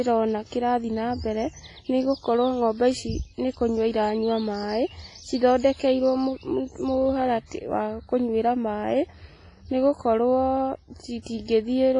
ndĩrona kĩrathiĩ na mbere nĩ gũkorwo ng'ombe ici nĩ kũnywa iranywa maĩ, cithondekeirwo mũharatĩ wa kũywira maĩ, nĩ gũkorwo citingĩthiĩ